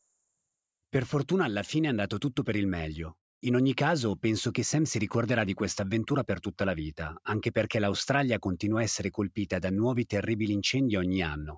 Per fortuna alla fine è andato tutto per il meglio. In ogni caso, penso che Sam si ricorderà di questa avventura per tutta la vita, anche perché l'Australia continua a essere colpita da nuovi terribili incendi ogni anno.